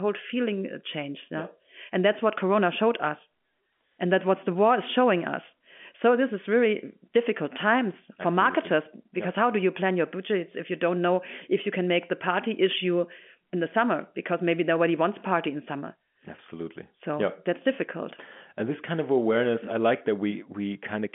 whole feeling changed. Yeah? And that's what Corona showed us and that what the war is showing us. So this is really difficult times for Absolutely. marketers because yep. how do you plan your budgets if you don't know if you can make the party issue in the summer because maybe nobody wants party in summer. Absolutely. So that's difficult. And this kind of awareness, I like that we we kind of